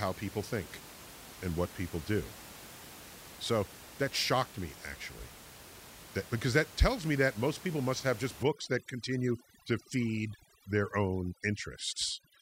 how people think and what people do. So that shocked me actually. That because that tells me that most people must have just books that continue to feed their own interests.